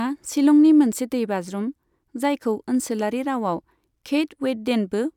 शिलंनि मोनसे दैबाज्रुम, जायखौ ओनसोलारि रावआव क्षैद वेइटडेनबो